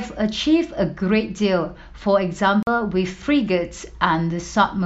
have achieved a great deal for example with frigates and the